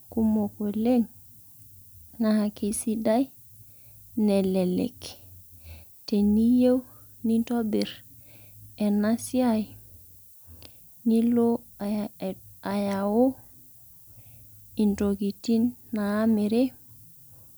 kumok oleng' naa kisidai nelelek. Teniyeu nintobir ena siai nilo ayau intokitin naamiri